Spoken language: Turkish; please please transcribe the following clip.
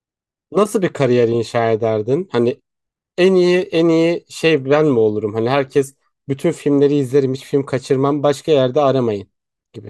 Nasıl bir kariyer inşa ederdin? Hani en iyi en iyi şey ben mi olurum? Hani herkes bütün filmleri izlerim, hiç film kaçırmam, başka yerde aramayın gibi.